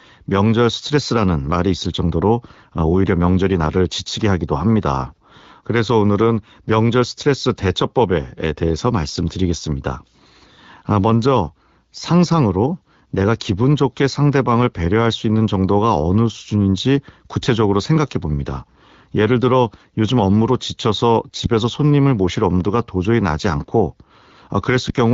명절 스트레스라는 말이 있을 정도로 아, 오히려 명절이 나를 지치게 하기도 합니다. 그래서 오늘은 명절 스트레스 대처법에 대해서 말씀드리겠습니다. 아, 먼저 상상으로 내가 기분 좋게 상대방을 배려할 수 있는 정도가 어느 수준인지 구체적으로 생각해 봅니다. 예를 들어 요즘 업무로 지쳐서 집에서 손님을 모실 엄두가 도저히 나지 않고 아, 그랬을 경우